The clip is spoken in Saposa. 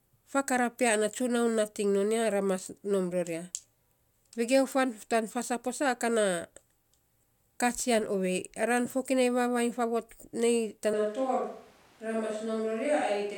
ana tsunaun nating non ya ra ma nom ra ya. Vegiau fan tan fa saposa, ka na katsian ovei ara fokinai vavainy faavot nei tana tor, ra mas nom ror ya, ai te